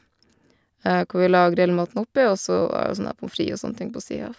Hvor vi la grillmaten oppi, og så var det sånn der pommes frites og sånne ting på sia av.